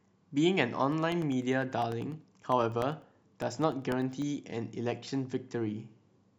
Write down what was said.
being an online media darling however does not guarantee an election victory